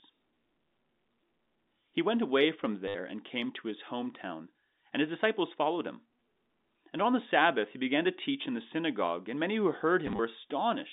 He went away from there and came to his hometown, and his disciples followed him. And on the Sabbath he began to teach in the synagogue, and many who heard him were astonished,